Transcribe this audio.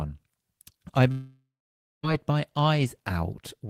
I cried my eyes out